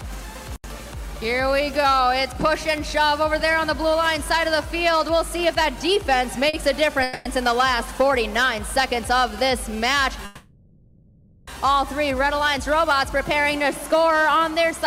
Here we go. It's push and shove over there on the blue line side of the field. We'll see if that defense makes a difference in the last 49 seconds of this match. All three Red Alliance robots preparing to score on their side